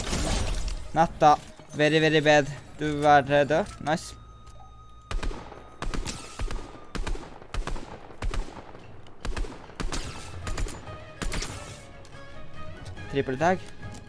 Natta. Very very bad. Du är död. Nice. Triple tag.